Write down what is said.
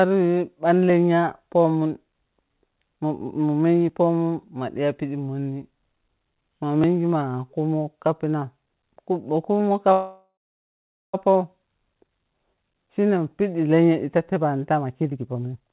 pari ban lenya pomun mun, munmengi pomun madiya pidimonni mahmengi ma kumun kappina bho kumun kappou shine piɗɗi lenyan ɗiti tebani ta mokirigi pomunni,